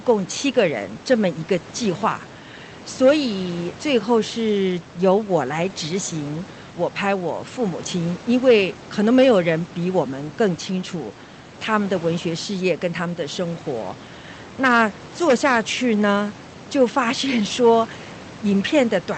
共七个人这么一个计划。所以最后是由我来执行，我拍我父母亲，因为可能没有人比我们更清楚他们的文学事业跟他们的生活。那做下去呢，就发现说，影片的短